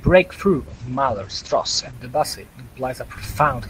"breakthrough" of Mahler, Strauss, and Debussy implies a profound